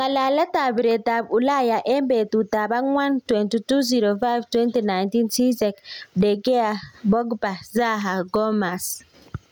Ngalalet ap piriet ap ulaya eng petut ap akwang 22,05,2019cech, De gea, pogba, zaha, gomas.